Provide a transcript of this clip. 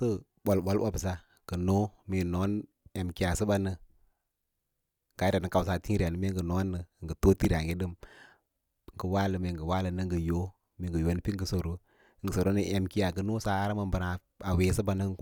ɓol-ɓol ɓoɓoss mee noon em kiya səba nə ngas yadda nə kausa tiĩya ngətəo tír yaage, mee ngə walən ngə yo, mee yon ngə soro mee ngə noo em kiya ngə nasa ara səbanə ngə